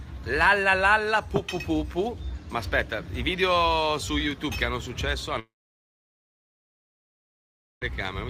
lallalalla pupupupu. Ma aspetta, i video su YouTube che hanno successo hanno telecamera, come